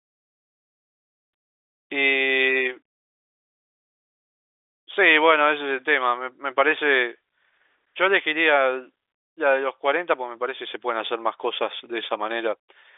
Y sí, bueno, ese es el tema. Me, me parece, yo elegiría la de los 40 porque me parece que se pueden hacer más cosas de esa manera.